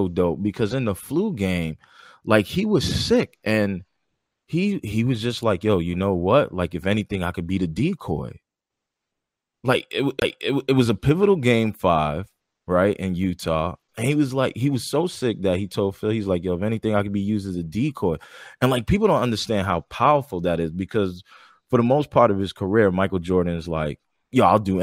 dope because in the flu game, like he was sick and he he was just like, yo, you know what? Like, if anything, I could be the decoy. Like it, it was a pivotal game five, right, in Utah. And he was like, he was so sick that he told Phil, he's like, yo, if anything, I could be used as a decoy. And like people don't understand how powerful that is because for the most part of his career, Michael Jordan is like, yo, I'll do